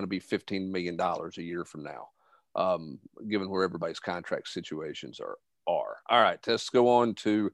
to be fifteen million dollars a year from now, um, given where everybody's contract situations are are. All right, let's go on to